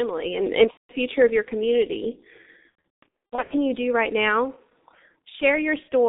family, and, and future of your community. What can you do right now Share your story